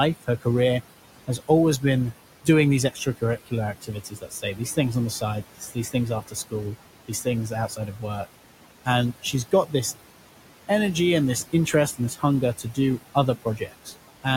life, her career, has always been doing these extracurricular activities, let's say, these things on the side, these things after school, these things outside of work. And she's got this energy and this interest and this hunger to do other projects.